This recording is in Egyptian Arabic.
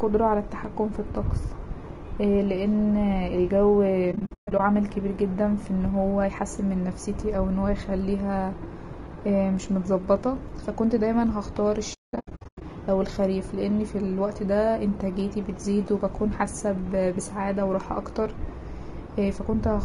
القدرة على التحكم في الطقس لأن الجو له عامل كبير جدا في ان هو يحسن من نفسيتي أو ان هو يخليها مش متظبطه فا كنت دايما هختار الشتا أو الخريف لأن في الوقت ده انتاجيتي بتزيد وبكون حاسة بسعادة وراحة اكتر فا كنت